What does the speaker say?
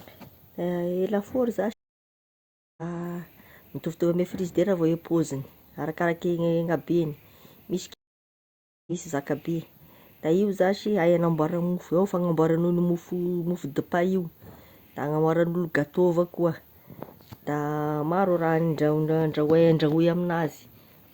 E lafaoro zashy mitovitovy ame frizidera avao e paoziny, arakaraky ny gn'habeany, misy misy zakabe, de io zashy hay agnambora mofo, io fagnamboaragn'olo mofo, ny mofo dipay io da agnamboaragn'olo gâteau avao koa da maro raha andraoy- andrahoy hay andrahoy aminazy